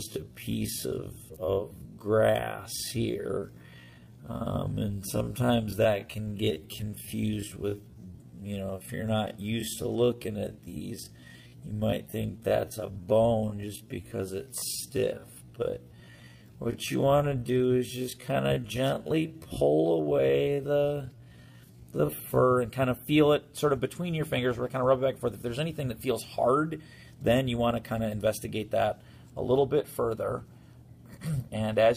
a piece of, of grass here. Um, and sometimes that can get confused with, you know, if you're not used to looking at these, you might think that's a bone just because it's stiff. But what you want to do is just kind of gently pull away the, the fur and kind of feel it sort of between your fingers or kind of rub it back and forth. If there's anything that feels hard, then you want to kind of investigate that a little bit further. And as